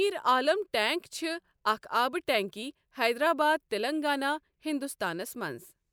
عالم tank چھِ اکھ آبہٕ ٹینکی حیدرآباد، تلنگانہ، ہُنٛدستانَس منٛز۔